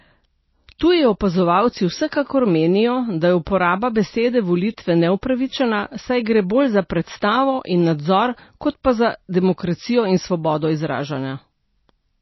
Tuji opazovalci vsekakor menijo, da je uporaba besede volitve neupravičena, saj gre bolj za predstavo in nadzor kot pa za demokracijo in svobodno izražanje.